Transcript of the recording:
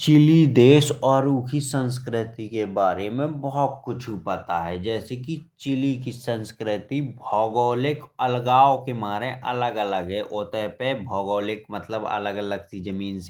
चिली देश और उखी संस्कृति के बारे में बहुत कुछु पता है। जैसे कि चिली की संस्कृति भौगोलिक अलगाव के मारे अलग अलग है। भौगोलिक मतलब अलग अलग जमीन सी